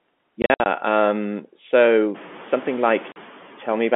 Yeah. Um, so something like tell me about